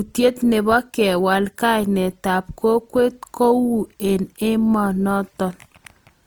nebo kewal kainetab kokwet kou eng emonoton